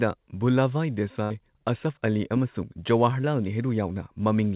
ꯚꯨꯂꯥꯚꯥꯏ ꯗꯦꯁꯥꯏ, ꯑꯁꯐ ꯑꯂꯤ ꯑꯃꯁꯨꯡ ꯖꯋꯥꯍꯔꯂꯥꯜ ꯅꯦꯍꯔꯨ ꯌꯥꯎꯅ ꯃꯃꯤꯡ